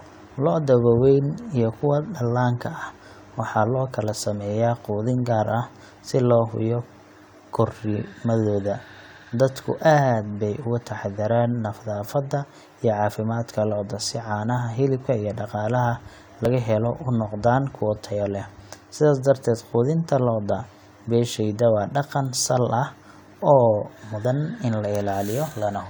Lo’da waaweyn iyo kuwa dhallaanka ah waxaa loo kala sameeyaa quudin gaar ah si loo hubiyo korriimadooda. Dadku aad bay uga taxadaraan nadaafadda iyo caafimaadka lo’da, si caanaha, hilibka iyo dhaqaalaha laga helo u noqdaan kuwo tayo leh. Sidaas darteed, quudinta lo’da beeshayda waa dhaqan sal leh oo mudan in la ilaaliyo lana